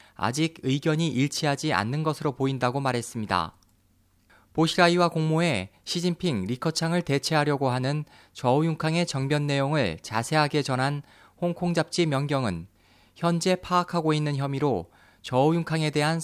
아직 의견이 일치하지 않는 것으로 보인다고 말했습니다. 보시라이와 공모에 시진핑 리커창을 대체하려고 하는 저우융캉의 정변 내용을 자세하게 전한 홍콩 잡지 명경은 현재 파악하고 있는 혐의로 저우융캉에 대한